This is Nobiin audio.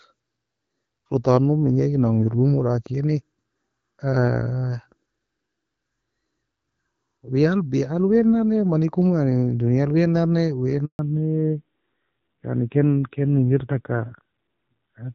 rotan log menga eigenan erbiaremo لكن we nan nae manikomo يعني دنيا wae nan ne wae nan ne يعني ken ken engir taka